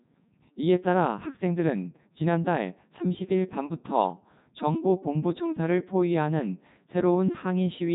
이에 따라 학생들은 지난달 30일 밤부터 정부 본부청사를 포위하는 새로운 항의 시위